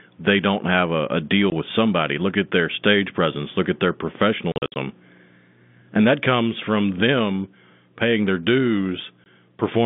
they don't have a, a deal with somebody. Look at their stage presence, look at their professionalism. And that comes from them paying their dues, performing